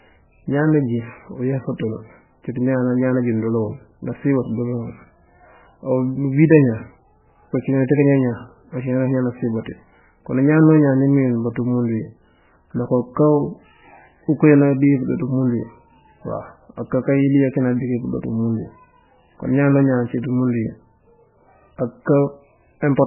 Ñáanajin uyefënţul ciţ ñáan-ñáanajin dooluŋ wul, nasiëmbaţi dooluŋ wul, oobida ñáan ciţ di kañan ñáan acinadi kañan nasiëmbaţ, kon ñáan-ñáan niwinëwiba ti umundu wi nakoka uko winabiwi pëdo ţi umundu wi, wah aka kayëlia ki nabiki pëbido ţi umundu kon wiñáano ñáan nacidi umundu wi, aka